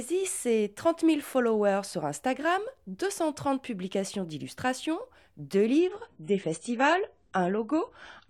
Daisy, c'est 30 000 followers sur Instagram, 230 publications d'illustrations, deux livres, des festivals, un logo,